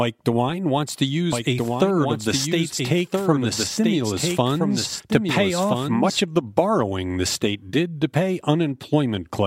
Mike DeWine wants to use a third of the state's take from the stimulus funds to pay off much of the borrowing the state did to pay unemployment